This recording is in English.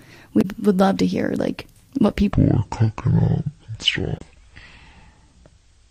we would love to hear like what people are cooking up and stuff.